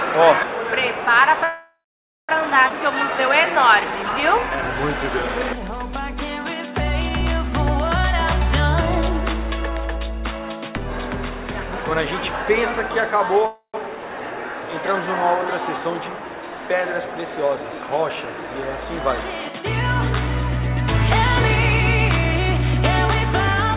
Ó. Prepara para andar porque o museu é enorme, viu? Muito grande. Quando a gente pensa que acabou, entramos numa outra sessão de pedras preciosas, rochas e assim vai.